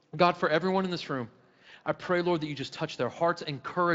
God, for everyone in this room, I pray, Lord, that you just touch their hearts, encourage